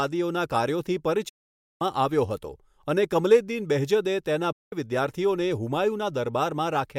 કાર્યોથી પરિચિત કરવામાં આવ્યો હતો, અને કમલેદ્દીન બેહઝદે તેના વિદ્યાર્થીઓને હુમાયુના દરબારમાં રાખ્યા